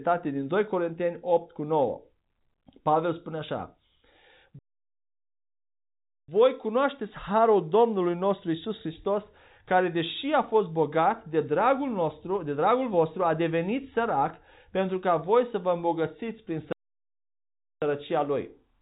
din 2 Corinteni 8 cu 9. Pavel spune așa, voi cunoașteți harul Domnului nostru Isus Hristos, care deși a fost bogat de dragul nostru, de dragul vostru, a devenit sărac pentru ca voi să vă îmbogățiți prin sărăcia lui.